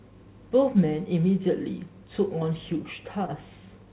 both men immediately took on huge tasks